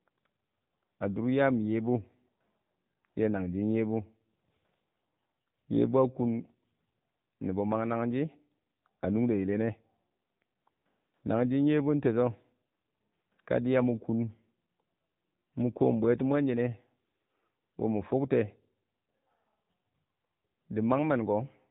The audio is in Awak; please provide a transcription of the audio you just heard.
a dʊr yaam yɛbu yɛ nangshɪn yɛbu yɛbu a kʊn nɪbs mang nang shɪ a nungdɛ yɪllinɛ, nangshɪɪng yɛbu iɪnggtesho kə dɪya mɪn kum mɪn koom bwato mwen shɪn wɪɪn mɪ fukte dɪ mang mɪn kʊ,